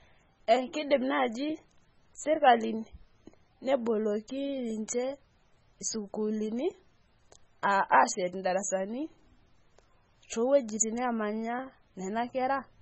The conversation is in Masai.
eekidim naaji sirkali neboloki ninche sukuulini, aashet darasani, too wuejitin naamanya nena kera.